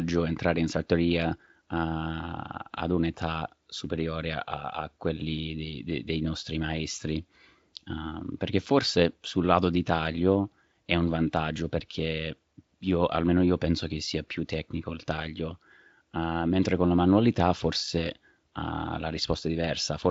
entrare in sartoria a, ah, ad un'età superiore a, a quelli di, di, dei nostri maestri? Um, perché forse sul lato di taglio è un vantaggio perché io, almeno io penso che sia più tecnico il taglio, uh, mentre con la manualità forse la risposta è diversa,